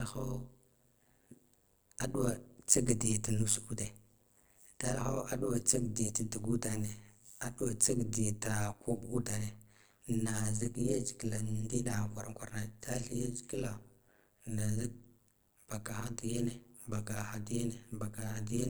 dalho a ɗuwa tsiga diye ta vus ude dalho a ɗuwa tsig di ta dig udane aduwa tsik dita koɓo udane na zik yozgil an ndidaha kwaran kwara daɗu yizgila na bakaha diyena bakaha diyena kabaha diyan